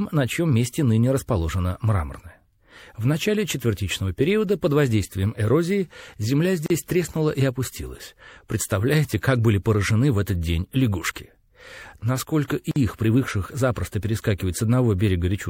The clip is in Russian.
на чем месте ныне расположена Мраморная. В начале четвертичного периода под воздействием эрозии земля здесь треснула и опустилась. Представляете, как были поражены в этот день лягушки? Насколько их, привыкших запросто перескакивать с одного берега речушки